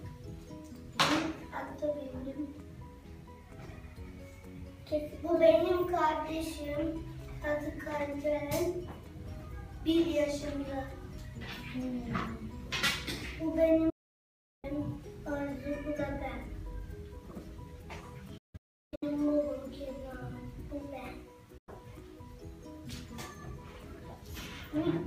Hatta benim. Bu benim kardeşim. Adı Kalben. 1 yaşında. Bu benim benim oğlum Kenan. Bu ben.